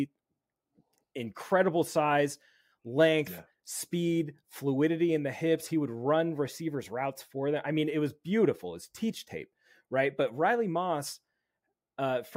incredible size, length, yeah. speed, fluidity in the hips. He would run receivers routes for them. I mean, it was beautiful. It's teach tape, right? But Riley Moss uh, from